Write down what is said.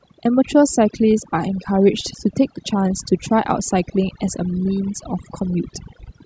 amateur cyclists are encouraged to take the chance to try out cycling as a means of commute